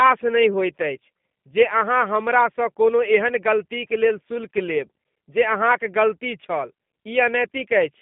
नहि होइत अछि जे अहाँ हमरा सँ कोनो एहन गलतीक लेल शुल्क लेब जे अहाँक गलती छल। ई अनैतिक अछि।